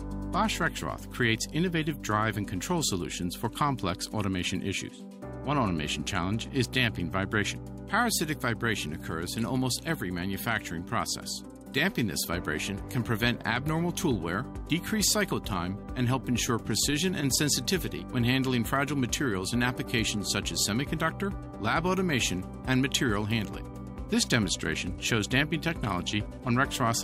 Bosch Rexroth creates innovative drive and control solutions for complex automation issues. One automation challenge is damping vibration. Parasitic vibration occurs in almost every manufacturing process. Damping this vibration can prevent abnormal tool wear, decrease cycle time, and help ensure precision and sensitivity when handling fragile materials in applications such as semiconductor, lab automation, and material handling. This demonstration shows damping technology on Rexroth's